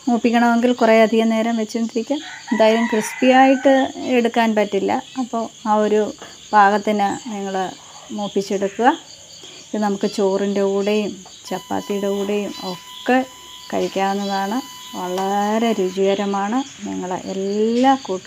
മൂപ്പിക്കണമെങ്കിൽ കുറേ അധികം നേരം വെച്ചുകൊണ്ടിരിക്കാം എന്തായാലും ക്രിസ്പിയായിട്ട് എടുക്കാൻ പറ്റില്ല അപ്പോൾ ആ ഒരു പാകത്തിന് നിങ്ങൾ മൂപ്പിച്ചെടുക്കുക ഇത് നമുക്ക് ചോറിൻ്റെ കൂടെയും ചപ്പാത്തിയുടെ കൂടെയും ഒക്കെ കഴിക്കാവുന്നതാണ് വളരെ രുചികരമാണ് നിങ്ങൾ എല്ലാ